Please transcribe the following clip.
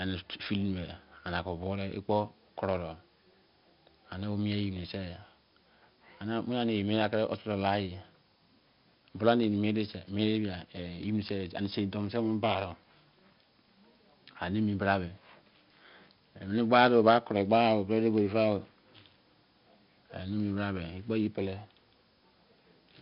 Ani ofu feelin me ani bodi ye kpo kororo. ani mie yesei. aneme mie hosptal-kye, bra mie ye sei ke. sei don sei mine bra. de ani mein bra mein o- ba kuro gba pele de egberi fa.